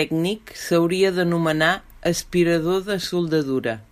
tècnic, s'hauria d'anomenar aspirador de soldadura.